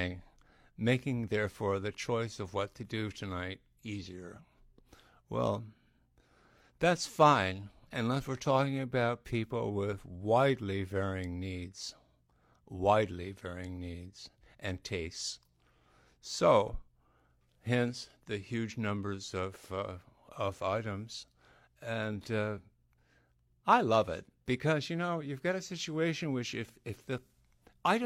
making, therefore, the choice of what to do tonight easier. Well, that's fine, unless we're talking about people with widely varying needs, widely varying needs and tastes. So, hence the huge numbers of uh, of items. And uh, I love it because, you know, you've got a situation which if, if the items